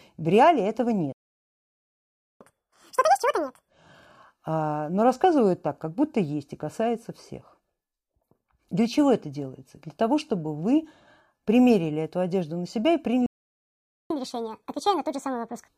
в реале этого нет. Что-то есть, чего-то нет. А, но рассказывают так, как будто есть и касается всех. Для чего это делается? Для того, чтобы вы примерили эту одежду на себя и приняли решение, отвечая на тот же самый вопрос,